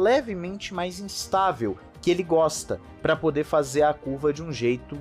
levemente mais instável que ele gosta, para poder fazer a curva de um jeito